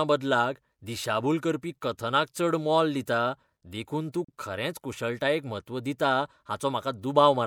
बदलाक दिशाभूल करपी कथनाक चड मोल दिता देखून तूं खरेच कुशळटायेक म्हत्व दिता हाचो म्हाका दुबाव